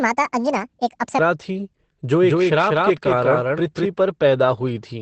माता अंजना एक अप्सरा थीं जो एक श्राप के कारण पृथ्वी पर पैदा हुई थीं।